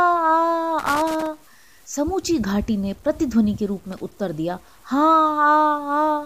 आ आ समूची घाटी ने प्रतिध्वनि के रूप में उत्तर दिया हा आ आ